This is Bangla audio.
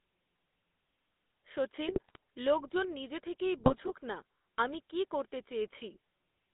সচিন, লোকজন নিজে থেকেই বুঝূক না, আমি কি করতে চেয়েছি